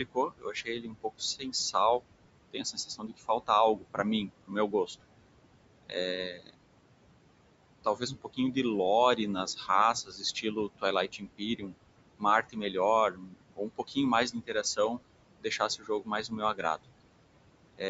clicou. Eu achei ele um pouco sem sal. Tenho a sensação de que falta algo para mim, para o meu gosto. É, talvez um pouquinho de lore nas raças, estilo Twilight Imperium, Marte melhor, um, ou um pouquinho mais de interação, deixasse o jogo mais do meu agrado.